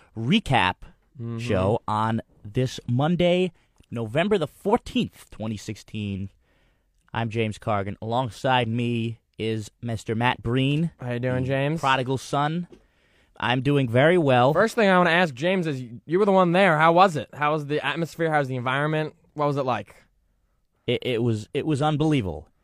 recap mm-hmm. show on this Monday, November the 14th, 2016. I'm James Cargan. Alongside me is Mr. Matt Breen. How you doing, James? Prodigal son. I'm doing very well. First thing I want to ask James is you were the one there. How was it? How was the atmosphere? How was the environment? What was it like? It, it was it was unbelievable.